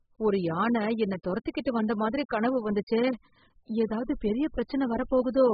ஒரு யான என்ன தொரத்திகிட்டு வந்த மாதிரி கனவு வந்துச்சே... எதாவது பெரிய பிரச்சன வரப்போகுதோ...